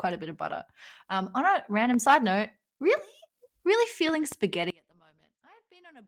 quite a bit of butter. Um, on a random side note, really, really feeling spaghetti at the moment. I've been on a